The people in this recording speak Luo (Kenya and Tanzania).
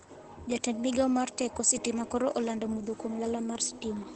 Jatend migao mar teko sitima koro olando mudho kuom lala mar stima